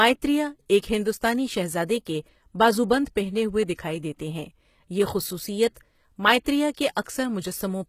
مائتریہ ایک ہندوستانی شہزادے کے بازوبند پہنے ہوۓ دکھائی دیتے ہیں، یہ خصوصیت مائتریہ کے اکثر مجسموں